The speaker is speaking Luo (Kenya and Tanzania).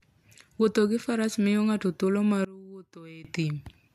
Wuoth gi faras miyo ng'ato thuolo mar wuotho e thim.